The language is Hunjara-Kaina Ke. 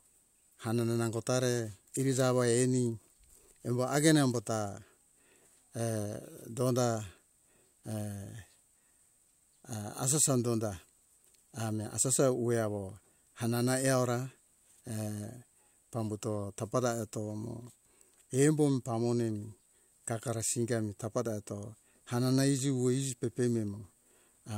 hanana nango tare iri jawo eni embo hagen embo ta err donda err a asasa donda ame asasa owe awo hanana eora err pambuto tapa da eto mo embo pamone mi kakara singa mi tapa da eto hanana iji wu iji pepemi emo